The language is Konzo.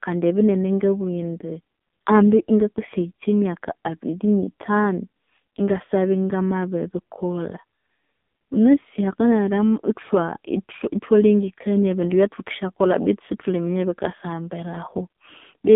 kandi ebinene ngabugha indi ambi ingakasyahikya emyaka abiri ni thanu, ingasyabya ingamabiribikolha. Ghunasi hakanayiramu ithwalengakania ebindu ebyathukendisyakolha betu isithuliminya ebikasa ahambere ahu betu